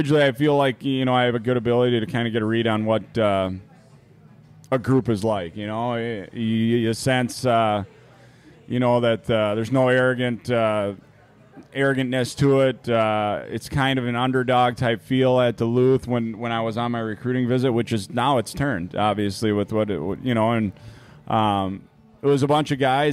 I feel like you know I have a good ability to kind of get a read on what uh, a group is like. You know, you, you sense, uh, you know, that uh, there's no arrogant. Uh, arrogantness to it it's kind of an underdog type feel at duluth when when i was on my recruiting visit which is now it's turned obviously with what it, you know and um, it was a bunch of guys